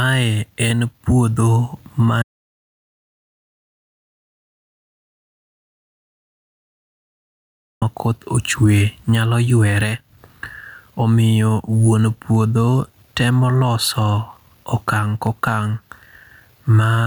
Mae en puodho ma koth ochwe nyalo ywere, omiyo wuon puodho temo loso okang' ka okang'